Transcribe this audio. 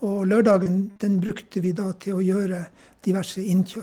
Og lørdagen, den brukte vi da til å gjøre diverse innkjøp.